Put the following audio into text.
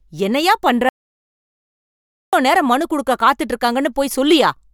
என்னயா பண்றாரு நேரம் மனு குடுக்க காத்துட்டு இருக்காங்கன்னு போய் சொல்லுயா.